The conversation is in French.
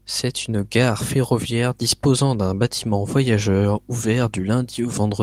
C'est une gare ferroviaire disposant d'un bâtiment voyageurs ouvert du lundi au